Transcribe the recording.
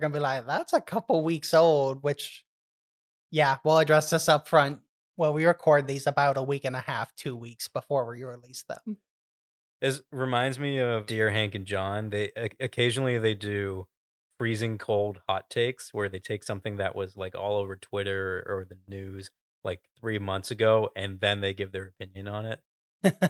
going to be like, that's a couple weeks old, which, yeah, we'll address this up front. Well, we record these about a week and a half, two weeks before we release them. This reminds me of Dear Hank and John. They occasionally they do freezing cold hot takes where they take something that was like all over Twitter or the news like three months ago, and then they give their opinion on it.